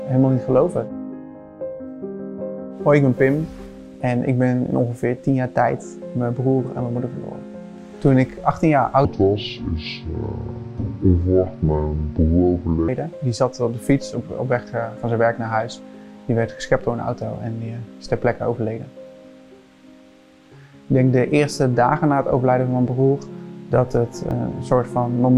helemaal niet geloven. Hoi, ik ben Pim en ik ben in ongeveer tien jaar tijd mijn broer en mijn moeder verloren. Toen ik 18 jaar oud was, is eh, onverwacht mijn broer overleden. Die zat op de fiets op, op weg van zijn werk naar huis. Die werd geschept door een auto en die is ter plekke overleden. Ik denk de eerste dagen na het overlijden van mijn broer, dat het eh, een soort van